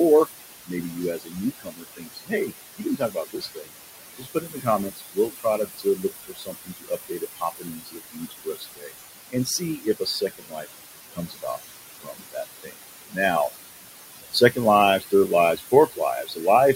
or maybe you as a newcomer thinks, hey, he didn't talk about this thing. Just put it in the comments. We'll try to, to look for something to update it, pop it into the feeds for the rest of the day, and see if a second life comes about from that thing. Now, second lives, third lives, fourth lives, the lives